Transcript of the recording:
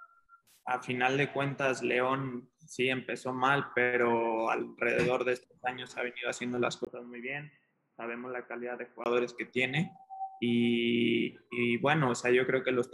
a final de cuentas León sí empezó mal, pero alrededor de estos años ha venido haciendo las cosas muy bien. Sabemos la calidad de jugadores que tiene. Y, bueno, o sea, yo creo que los